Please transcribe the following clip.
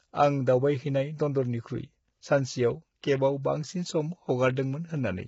आं दावबायहैनाय दन्दरनिख्रुइ सानसेयाव केबाव बांसिन सम हगारदोंमोन होन्नानै।